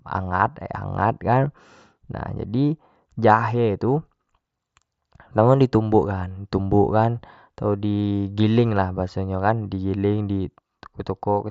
aek-aek hangat kan nah jadi jahe tu dio di tumbuk kan-di tumbuk atau di giling lah bahaso nyo kan di giling atau di tokok